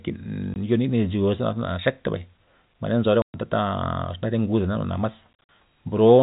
nakin yo ni'ney izyoza na nxeka mbay', mbay na nzo ret ta xe nak re nguda jwa'na mas bro